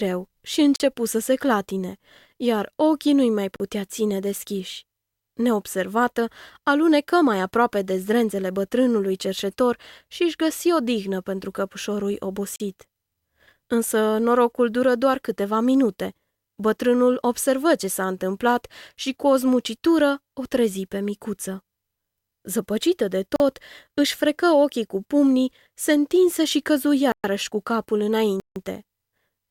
greu și începu să se clatine, iar ochii nu-i mai putea ține deschiși. Neobservată, alunecă mai aproape de zdrențele bătrânului cerșetor și își găsi o dignă pentru căpușorul obosit. Însă norocul dură doar câteva minute. Bătrânul observă ce s-a întâmplat și cu o zmucitură o trezi pe micuță. Zăpăcită de tot, își frecă ochii cu pumnii, se întinse și căzu iarăși cu capul înainte.